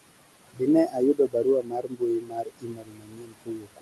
dine ayudo barua mar mbui mar email manyien kowuok kuom